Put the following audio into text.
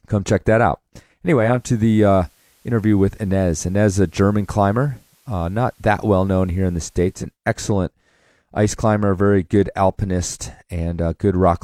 come check that out. Anyway, on to the uh, interview with Ines. Ines, a German climber, uh, not that well known here in the states, an excellent ice climber, very good alpinist, and a good rock